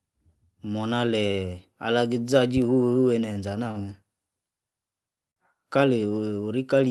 mouna ala aji zajie ifu-fu-fie ne-e ezena kalo-ori-kali